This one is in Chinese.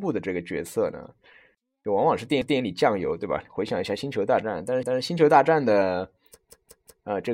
布的这个角色呢，就往往是电影里酱油，对吧？回想一下《星球大战》，但是《星球大战》的呃这